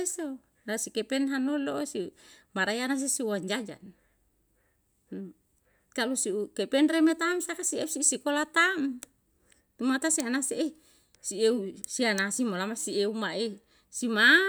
muhese sasikepen hanulo si marea nasi su uang jajan kalo su kependre matam sahasi efisi isikola taem. Matasianasi ih si euw sianasi malama siew ma eh simaaa